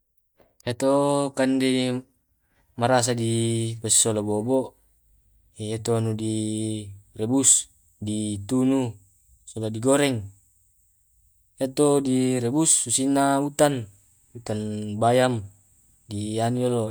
Eyato kande marasa di pasolo bobo, iya to itu anu di rebus di tunu soba di goreng, Iyamtu di rebus susinna utan, utan bayam dianu dolo